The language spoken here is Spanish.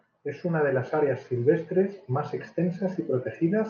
es una de las áreas silvestres más extensas y protegidas